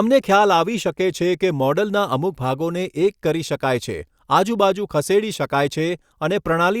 તમને ખ્યાલ આવી શકે છે કે મૉડલના અમુક ભાગોને એક કરી શકાય છે, આજુબાજુ ખસેડી શકાય છે અને પ્રણાલીને